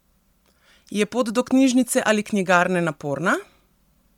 Je pot do knjižnice ali knjigarne naporna?